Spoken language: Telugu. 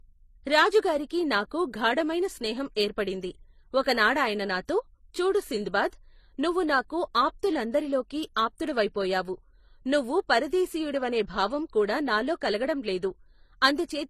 రాజుగారికీ నాకూ గాఢమైన స్నేహం ఏర్పడింది. ఒకనాడాయన నాతో, చూడు సింద్ బాద్ ! నువ్వు నాకు ఆప్తులందరిలోకి ఆప్తుడివైపోయావు. నువ్వు పరదేశీయుడివనే భావం కూడానాలో కలగటంలేదు. అందుచేత